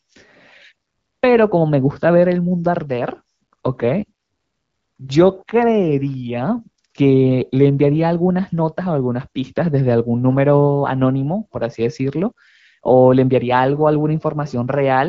Pero como me gusta ver el mundo arder, ¿ok? Yo creería que le enviaría algunas notas o algunas pistas desde algún número anónimo, por así decirlo, o le enviaría algo, alguna información real